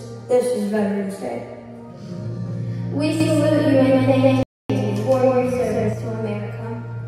this is Veterans Day. We salute you and thank you for your service to America.